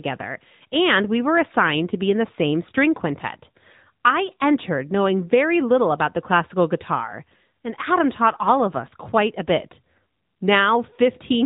together, and we were assigned to be in the same string quintet. I entered knowing very little about the classical guitar, and Adam taught all of us quite a bit. Now, 15